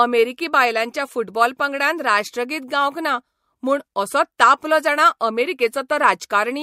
अमेरिकी बायलांच्या फुटबॉल पंगडान राष्ट्रगीत गावंक ना म्हूण असो तापलो जाणा अमेरिकेचो तो राजकारणी!